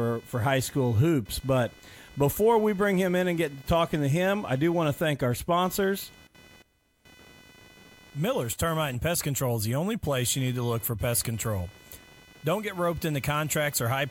for, for high school hoops. But before we bring him in and get talking to him, I do want to thank our sponsors. Miller's Termite and Pest Control is the only place you need to look for pest control. Don't get roped into contracts or high